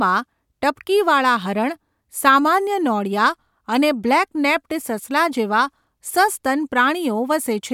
ટપકીવાળા હરણ, સામાન્ય નોળિયા અને બ્લેક નેપ્ડ સસલા જેવા સસ્તન પ્રાણીઓ વસે